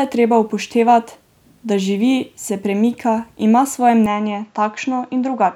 je treba upoštevat, da živi, se premika, ima svoje mnenje, takšno in drugačno.